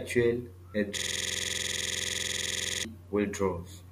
actuel est Drew Wildrose.